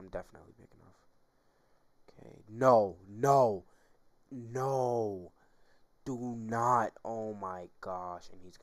I'm definitely big enough. Okay, no, no, no. Do not. Oh my gosh. And he's